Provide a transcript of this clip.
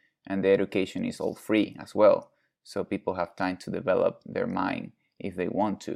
and the education is all free as well, so people have time to develop their mind if they want to.